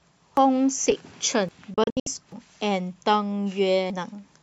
Hong Sek Chern Bernice Ong and Tung Yue Nang